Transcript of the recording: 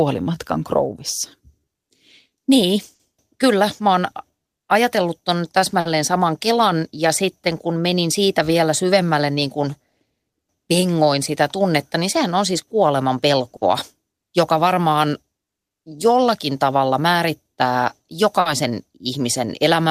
puolimatkan krouvissa. Niin, kyllä. Mä oon ajatellut ton täsmälleen saman kelan ja sitten kun menin siitä vielä syvemmälle niin kuin pengoin sitä tunnetta, niin sehän on siis kuoleman pelkoa, joka varmaan jollakin tavalla määrittää jokaisen ihmisen elämää,